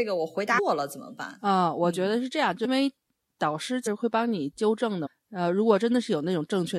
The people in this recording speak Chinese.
个我回答错了怎么办？啊，我觉得是这样，就为导师是会帮你纠正的呃，如果真的是有那种正确